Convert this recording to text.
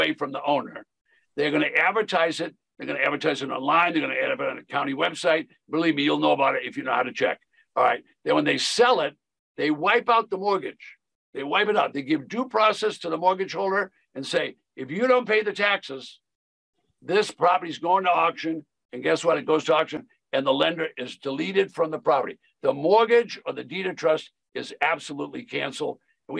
from the owner, they're going to advertise it. They're going to advertise it online. They're going to advertise it on the county website. Believe me, you'll know about it if you know how to check. All right. Then when they sell it, they wipe out the mortgage. They wipe it out. They give due process to the mortgage holder and say, if you don't pay the taxes, this property's going to auction. And guess what? It goes to auction and the lender is deleted from the property. The mortgage or the deed of trust is absolutely canceled. And we